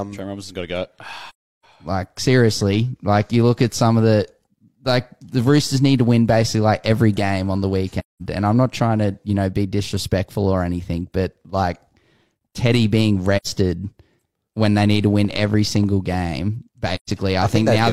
Trent Robinson's got to go. like seriously, like you look at some of the like the Roosters need to win basically like every game on the weekend, and I'm not trying to you know be disrespectful or anything, but like Teddy being rested when they need to win every single game basically. I, I think, think now